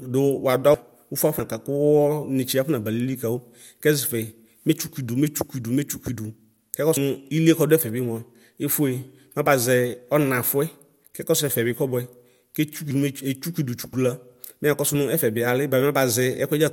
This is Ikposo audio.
du wɔwadɔwɔ ufuaɖɔna kuwu nus nɛtsa afɔsana lili kɔwɔ kɛzuɛ mɛtɛkukuida, mɛtɛkukuida, mɛtɛkukuida kɛksɔnu mu ilɛ kɔwɛɛfɛɛ mɛa ɛfuaɛ; mɛsɛzu snafuɛ kɛksɔsu ɛfɛbi kɛksɔ kɛtakukuida, mɛtɛu ɛtakukuida kɔla me yakɔsu mu ɛfɛ bi aleɛ ba mɛsɛzu ɛkuɛza